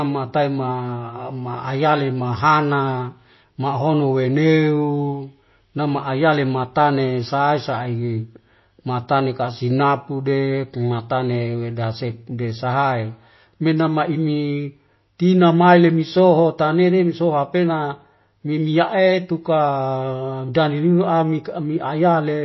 nama taima ma ayale mahana mahono weneu nama ayale matane sai sai ige matane ka'a sinapu de matane wedasep desahae mena maimi tina mai le misoho tane'e neme so hapena mimi ya'e tuka dani lingu amik'ka mi ayale